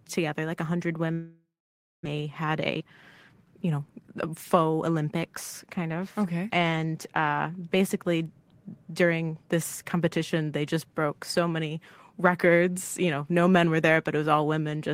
together like 100 women they had a, you know, faux Olympics kind of. Okay. And uh, basically, during this competition, they just broke so many records. You know, no men were there, but it was all women